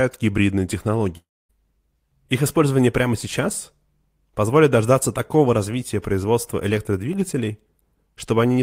гибридные технологии. Их использование прямо сейчас позволит дождаться такого развития производства электродвигателей, чтобы они не